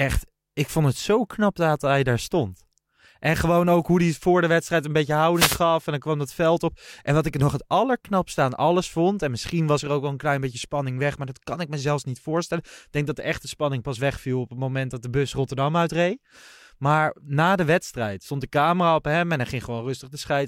echt. Ik vond het zo knap dat hij daar stond. En gewoon ook hoe hij voor de wedstrijd een beetje houding gaf. En dan kwam dat veld op. En wat ik nog het allerknapste aan alles vond. En misschien was er ook wel een klein beetje spanning weg. Maar dat kan ik me zelfs niet voorstellen. Ik denk dat de echte spanning pas wegviel op het moment dat de bus Rotterdam uitreed. Maar na de wedstrijd stond de camera op hem en hij ging gewoon rustig de scheidsrechters